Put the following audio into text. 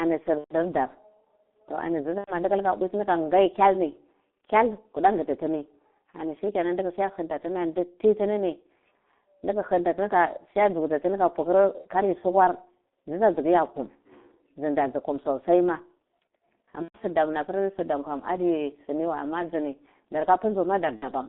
ani sil dir dah to dzi dza luka putini aka kyel ni kuda ngut tini ani shikenan duku siya hunta tini duka tsininini duka hintini ka sukwa dzukgti tini kla pu karir suku dzi dza dzu kudiya kum dzinda dzi kum sosai ma ama su dam na pir su dam ni adi sina wa anaa dzini ala pundzu dabam